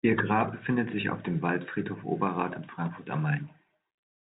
Ihr Grab befindet sich auf dem Waldfriedhof Oberrad in Frankfurt am Main.